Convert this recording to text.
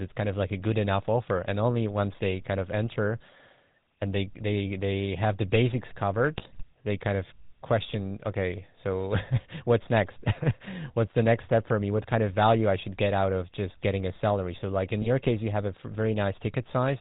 it's kind of like a good enough offer. And only once they kind of enter and they they they have the basics covered they kind of question okay so what's next what's the next step for me what kind of value i should get out of just getting a salary so like in your case you have a f- very nice ticket size